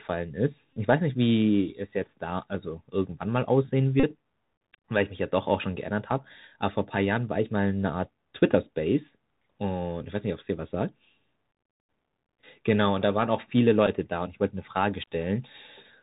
ist, ich weiß nicht, wie es jetzt da, also irgendwann mal aussehen wird, weil ich mich ja doch auch schon geändert habe. Aber vor ein paar Jahren war ich mal in einer Art Twitter-Space. Und ich weiß nicht, ob es dir was sagt. Genau, und da waren auch viele Leute da und ich wollte eine Frage stellen.